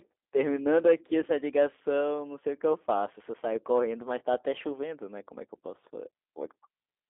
Terminando aqui essa ligação, não sei o que eu faço. Se eu saio correndo, mas tá até chovendo, né? Como é que eu posso. fa- como é que-